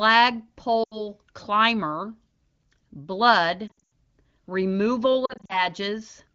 flagpole climber, blood, removal of badges,